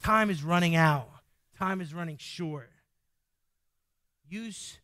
Time is running out, time is running short. Use